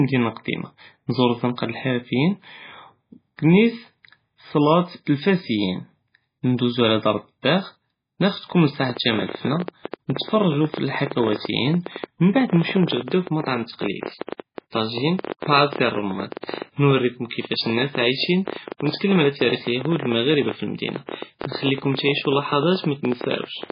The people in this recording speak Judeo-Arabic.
אלמדינה אלקדימה, נזורוו זנקה אלחאפין פליס סלאת אלפאסין נדווזוו על דאר אלדבאח ناخדכם לסאחה שמאל אלפנא נטפרגוו פלחכאותין מבעד נמשיו נטעזאו פי אלמטעמ אלתקלידי טאג'ין ועסיר אלרומן נוריוכם כיפאש אלנאס עיישין ונטכאלם על תאריך אליהוד אלמגרביה פלמדינה, נחליוכם תעיישו אלאלחת מתנסאוש